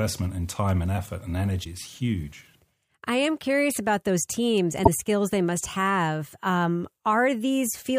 investment in time and effort and energy is huge. I am curious about those teams and the skills they must have. Um, are these field